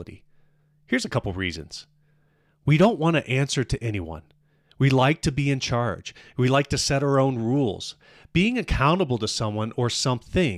Here's a couple reasons. We don't want to answer to anyone. We like to be in charge. We like to set our own rules. Being accountable to someone or something